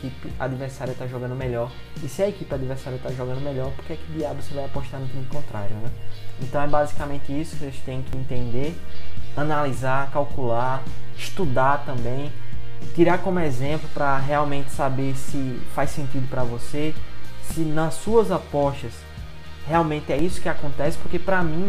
equipe adversária está jogando melhor. E se a equipe adversária está jogando melhor, por que, é que diabo você vai apostar no time contrário, né? Então é basicamente isso que vocês têm que entender, analisar, calcular, estudar também tirar como exemplo para realmente saber se faz sentido para você, se nas suas apostas realmente é isso que acontece, porque para mim